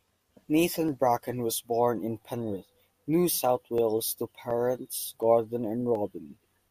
Nathan Bracken was born in Penrith, New South Wales to parents Gordon and Robin.